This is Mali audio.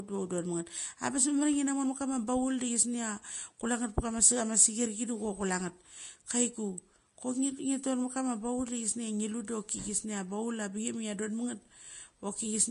deva ut don mitnget abes mamar ngia mommit kamoi baul de chesngia kula nget per ma sekirki da chula nget, kaiku kok uge tor mit kama baul de chesngia nglu doki. Ches ngia bau avangbichia ngia don mit nget chesngia